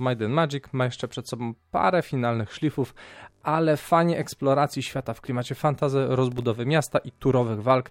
Might and Magic, ma jeszcze przed sobą parę finalnych szlifów, ale fani eksploracji świata w klimacie fantazy, rozbudowy miasta i turowych walk